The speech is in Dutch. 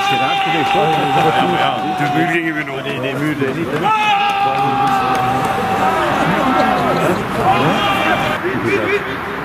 is De muur gingen we nog. Nee, De muur niet.